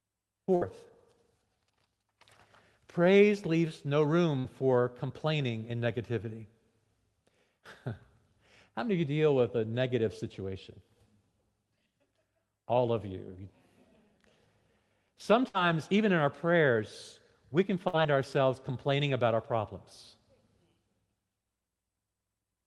Fourth, Praise leaves no room for complaining and negativity. How many of you deal with a negative situation? All of you. Sometimes, even in our prayers, we can find ourselves complaining about our problems.